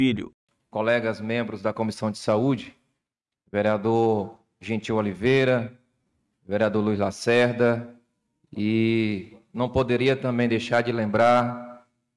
Filho. Colegas membros da Comissão de Saúde, vereador Gentil Oliveira, vereador Luiz Lacerda, e não poderia também deixar de lembrar